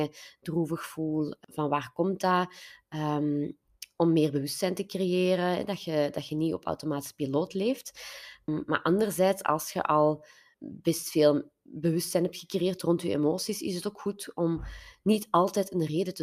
droevig voel, van waar komt dat? Ehm, om meer bewustzijn te creëren, dat je, dat je niet op automatisch piloot leeft. Hm, maar anderzijds, als je al best veel bewustzijn hebt gecreëerd rond je emoties, is het ook goed om niet altijd een reden te